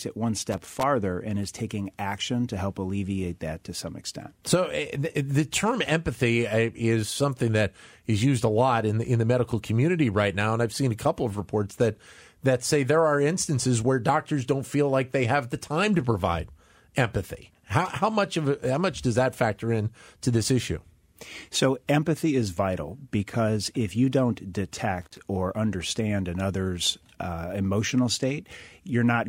it one step farther and is taking action to help alleviate that to some extent. So uh, the, the, term empathy uh, is something that is used a lot in the, in the medical community right now and I've seen a couple of reports that that say there are instances where doctors don't feel like they have the time to provide empathy. How, how much of how much does that factor in to this issue? So empathy is vital because if you don't detect or understand another's uh, emotional state, you're not